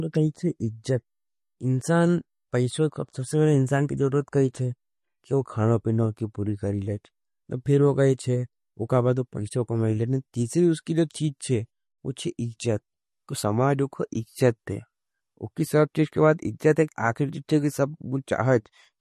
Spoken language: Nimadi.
को कही थी। इक्जट इन्सान, पैशों को सबसे वेरे इन्सान के ज़रूरत कही थे। कि वो खानों पिनों की पूरी सारी लेज़ और फिर वो कही थे। वो कहा बाद वो पैशों कमाई लेज़ और तीसरी उसकी लो चीज़ थे। वो छी इक्ज़ट को समाजों को इक्ज़द दे उसकी सब चीज़ के बाद इक्ज़द एक आखेर चीज़ थे। कि सब बुछा हज